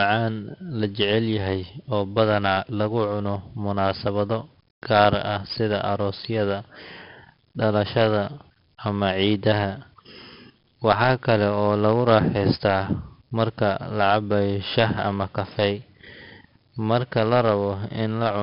macmacaan la jecel yahay oo badanaa lagu cuno munaasabado gaar ah sida aroosyada, dhalashada, ama ciidaha. Waxaa kale oo lagu raaxaystaa marka la cabayo shaah ama kafe. Marka la rabo in la